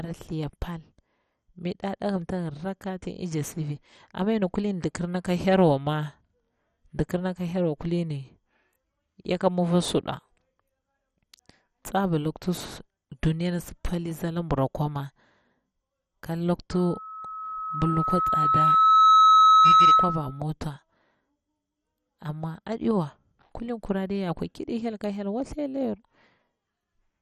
thliya pal mi ki nda datimta hir rakka ki jakti sifiy, amma kulin ndikirna ka herwama yae mafa suɗa, tsaba lakuti duniyan si palitsi labur kwa ma, ka loktu bur hakwa tsada wujir kwaba mota, amma adiwa, kulin kura dai yar kwa kiɗi hyel ka hyel whathi la yaru